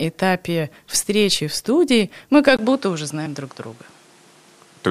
этапе встречи в студии мы как будто уже знаем друг друга. То